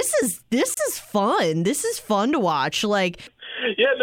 is this is fun. This is fun to watch. Like, yeah,